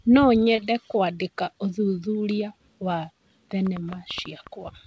No nyende kũandĩka ũthuthuria wathenema ciakwa.